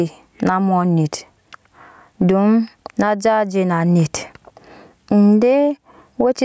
donna ja je na anet ede oweci